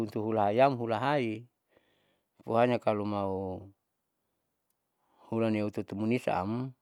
kaluhutu hulaaisiam hulahai pohanya kalo mau hulaneu tutu munisa am